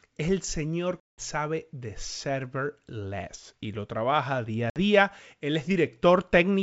es el señor sabe de serverless y lo trabaja día día. Él es director